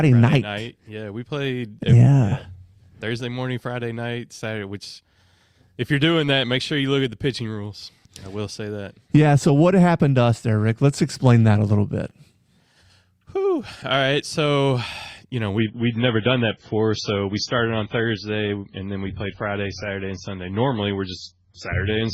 Friday night. night. Yeah, we played. yeah. Thursday morning, Friday night, Saturday. Which, if you're doing that, make sure you look at the pitching rules. I will say that. Yeah. So what happened to us there, Rick? Let's explain that a little bit. Whew. All right. So, you know, we we'd never done that before. So we started on Thursday, and then we played Friday, Saturday, and Sunday. Normally, we're just Saturday and